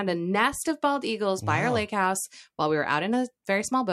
a nest of bald eagles by wow. our lake house while we were out in a very small boat.